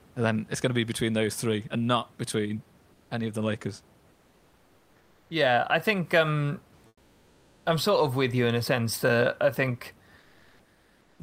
then it's going to be between those three and not between any of the Lakers. Yeah, I think um, I'm sort of with you in a sense that I think